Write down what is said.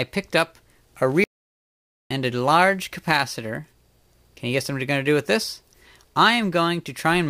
picked up a relay and a large capacitor. Can you guess what I'm going to do with this? I am going to try and